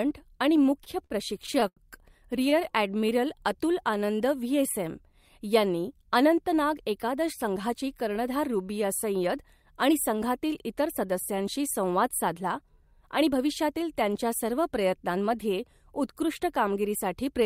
आणि मुख्य प्रशिक्षक rear admiral Atul Anand VSM यांनी, अनंतनाग एकादश संघाची कर्णधार रुबिया सय्यद आणि संघातील इतर सदस्यांशी संवाद साधला आणि भविष्यातील त्यांच्या सर्व प्रयत्नांमध्ये उत्कृष्ट कामगिरीसाठी